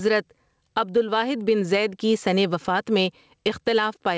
حضرت عبدالواحد بن زیدؒ کی سنِ وفات میں اختلاف پایا